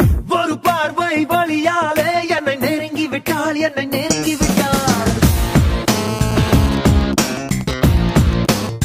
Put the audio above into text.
ஒரு பார்வை வழியாலே என்னை நெருங்கி விட்டாள் என்னை நெருங்கி விட்டாள்